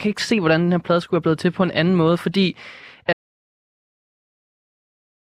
kan ikke se, hvordan den her plade skulle have blevet til på en anden måde, fordi at,